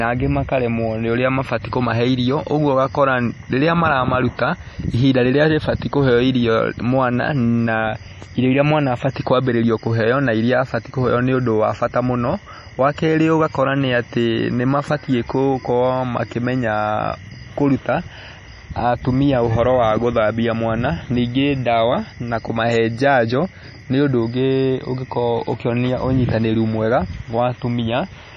na angĩ makaremwo nĩ ũrĩa mabatiĩ kũmahe irio. Ũguo ũgakora rĩrĩa maramaruta ihinda rĩrĩa rĩbatiĩ kuheo irio mwana na irio iria mwana abatiĩ kwambĩrĩrio kũheo na iria abatiĩ kũheo nĩ ũndũ wa bata mũno. Wa kerĩ ũgakora nĩ atĩ nĩ mabatiĩ gũkorwo makĩmenya kũruta atumia ũhoro wa gũthambia mwana ningĩ ndawa na kũmahe njanjo, nĩ ũndũ ũngĩ ũngĩkorewo ũkĩonania ũnyitanĩri mwega wa atumia